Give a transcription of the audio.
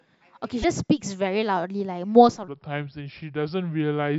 okay she just speaks very loudly like most of the times and she doesn't realise